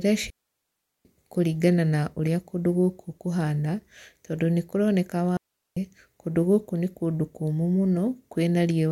ndĩreciria kũringana na ũrĩa kũndũ gũkũ kũhana, tondũ nĩ kũroneka wa kũndũ gũkũ nĩ kũndũ kũmũ mũno, kwĩna riũa